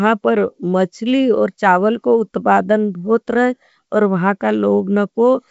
वहाँ पर मश्ली और चावल को उत्पादन भोत रहा है। और वहाँ का लोगनों को